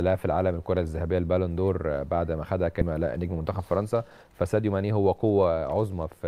لاعب في العالم الكره الذهبيه البالون دور آه، بعد ما خدها كريم بنزيما نجم منتخب فرنسا فساديو ماني هو قوه عظمى